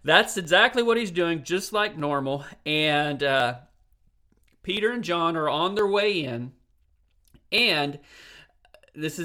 that's exactly what he's doing, just like normal. And uh, Peter and John are on their way in, and this